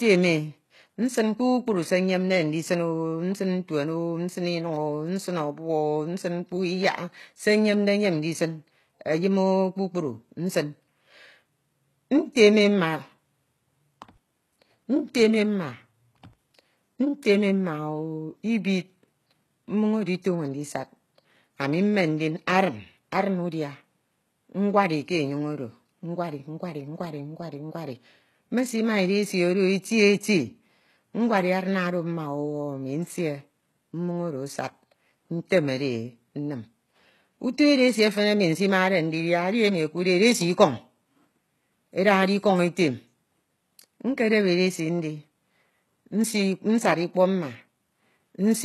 e nsin kpukpru se nyemde ndisin, nsin ntuen, nsin inun, obu, nsin iyak, se mfande yem ndisin, eyim kpukpru nsin, nteme mma- o ibid, mmoñ oro itoño ndisad ami mmen arin nwadi ke enyoñ oro, nwadi nwadi nwadi mesima edesi eti eti, nwadi arin oro mma- o, ami nsie mmon oro asad, ntemede e nnim. Uto edesi efan emi ami ami nsimade ndidia edi emi ekuudde edesi ikoñ, edade ikoñ etem, nkedep edesi ndi, nsad ikpọk mma nsii